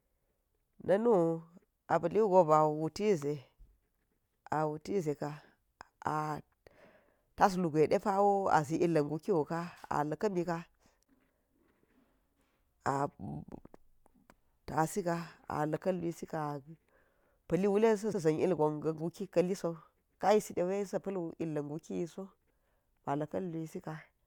na̱nu a pa̱liwugo wuti ze wutize ka a tas higwe depawo a zi illa̱ ngwuki wuka, a la̱ka̱mika a tasika ala̱ka̱ n lusika, a pa̱li wule sa̱ za̱n ilgwan ga nguki ka̱liso kayiside wai sa̱ pa̱l illa̱ ngwukiyiso ba la̱ka̱n lusika